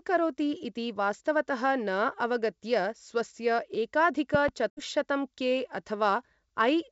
करोति इति वास्तवतः न अवगत्य स्वस्य एकाधिक चतुःशतं के अथवा ऐ